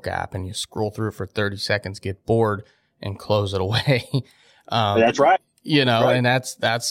app and you scroll through for 30 seconds, get bored and close it away. um, That's right you know, right. and that's that's